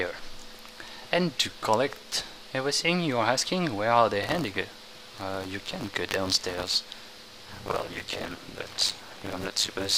and to collect everything you are asking where are the handing uh, you can go downstairs well you can but you are not supposed